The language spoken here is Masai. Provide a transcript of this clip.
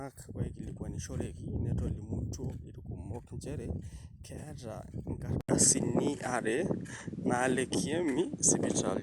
ooikilikuanishoreki netolimutuo irkumok njere keeta inkardasini are naalakiemi sipitali